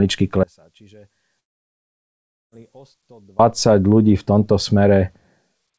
klesá. 120 ľudí v tomto smere